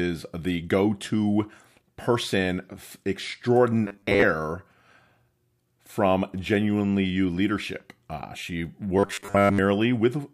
is the go to person extraordinaire from Genuinely You Leadership. Uh, she works primarily with